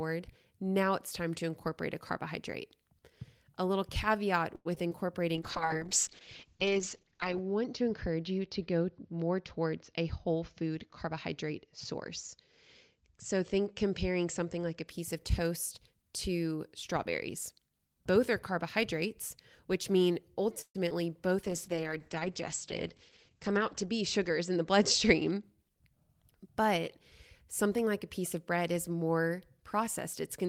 board. Now it's time to incorporate a carbohydrate. A little caveat with incorporating carbs is I want to encourage you to go more towards a whole food carbohydrate source. So think comparing something like a piece of toast to strawberries both are carbohydrates, which mean ultimately both as they are digested come out to be sugars in the bloodstream. But something like a piece of bread is more processed. It's